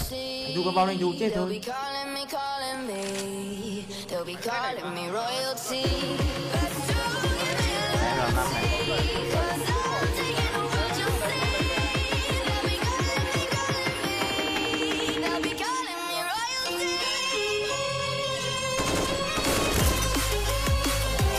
du cầm bom anh du chết